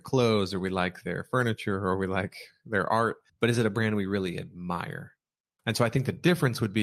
clothes or we like their furniture or we like their art, but is it a brand we really admire? And so I think the difference would